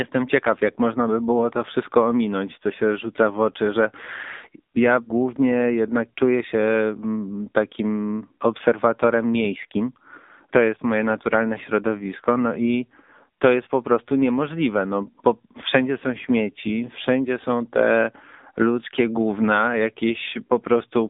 jestem ciekaw, jak można by było to wszystko ominąć, co się rzuca w oczy, że ja głównie jednak czuję się mm, takim obserwatorem miejskim. To jest moje naturalne środowisko, no i to jest po prostu niemożliwe. No, wszędzie są śmieci, wszędzie są te ludzkie główna, jakieś po prostu